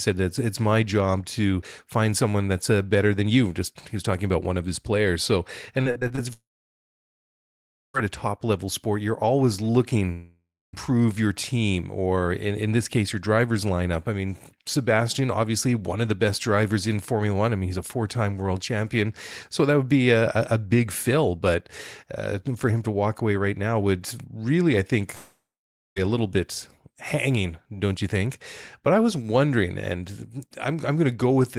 said, it's, it's my job to find someone that's better than you. Just he was talking about one of his players. So, and that, that, that's at a top level sport, you're always looking improve your team or, in, in this case, your driver's lineup. I mean, Sebastian, obviously one of the best drivers in Formula One. I mean, he's a four time world champion. So that would be a, a big fill. But uh, for him to walk away right now would really, I think, a little bit hanging, don't you think? But I was wondering, and I'm, I'm going to go with